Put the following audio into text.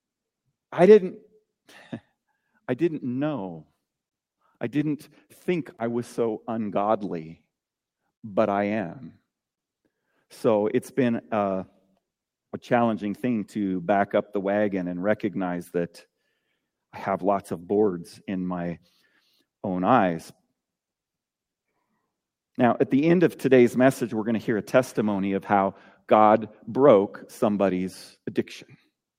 I didn't, I didn't know. I didn't think I was so ungodly but I am. So it's been a, a, challenging thing to back up the wagon and recognize that I have lots of boards in my own eyes. Now, at the end of today's message, we're going to hear a testimony of how God broke somebody's addiction.